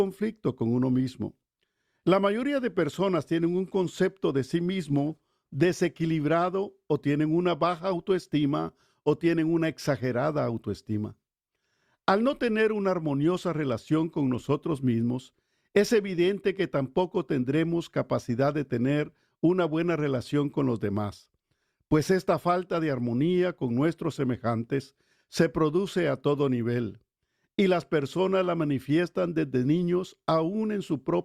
conflicto con uno mismo. La mayoría de personas tienen un concepto de sí mismo desequilibrado o tienen una baja autoestima o tienen una exagerada autoestima. Al no tener una armoniosa relación con nosotros mismos, es evidente que tampoco tendremos capacidad de tener una buena relación con los demás, pues esta falta de armonía con nuestros semejantes se produce a todo nivel, y las personas la manifiestan desde niños aún en su propia